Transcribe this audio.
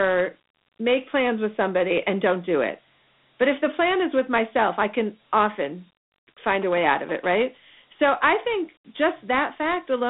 ever make plans with somebody and don't do it. But if the plan is with myself, I can often find a way out of it, right? So I think just that fact